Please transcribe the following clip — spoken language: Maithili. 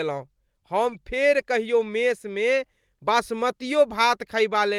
देलहुँ। हम फेर कहियो मेसमे बासमतीयो भात खयबा ले